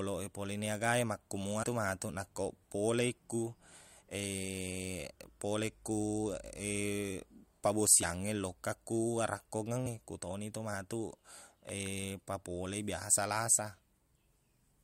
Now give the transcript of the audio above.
boloq e, poleni agae. Makkumoatu matuq nakko polei ku- pole ku pabbosiangnge lokkaku warakkongengnge. Kutonitu matuq papolei biasa lasa.